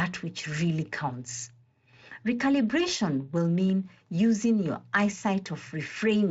that which really counts. Recalibration will mean using your eyesight of reframing.